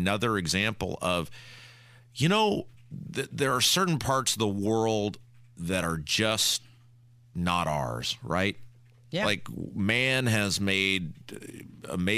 another example of you know th- there are certain parts of the world that are just not ours, right? Yeah. Like man has made